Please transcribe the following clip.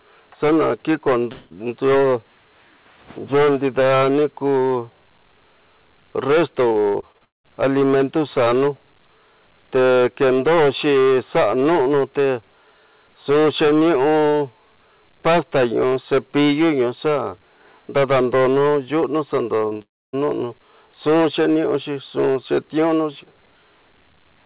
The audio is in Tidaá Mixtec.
ñaxaki kanonu ñu ñndaxi ñku resto alimento ñaxo, te ñendoxi ñxu xa ñuwu ñu ñxu xeniu ñu ñata ñu, sepillitu xa ndadandodu ñu ñuwu ñu xeniuxi ñxu xetiunu.